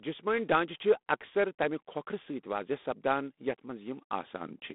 جسمٲنی ڈانٛچہٕ چھِ اَکثَر تمہِ كھۄكھرِ سۭتۍ واضح سپدان یَتھ منٛز یِم آسان چھِ ۔